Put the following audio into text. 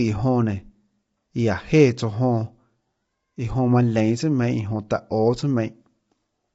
iã jonã nénå iå áå jéã tsouã jonã iã jonã manã leinå tsùà meinhâ iã jonã taã óâ tsùà meinhâ